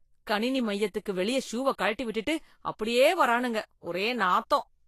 கணினி மையத்துக்கு வெளிய ஷூ வ கழட்டி விட்டுட்டு அப்படியே வரானுங்க, ஒரே நாத்தம்.